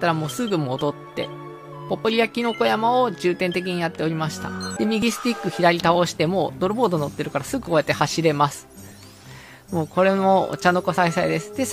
らもうすぐ戻って、ポポリやキノコ山を重点的にやっておりました。で、右スティック左倒しても、ドルボード乗ってるからすぐこうやって走れます。もうこれもお茶の子さいさいです。で、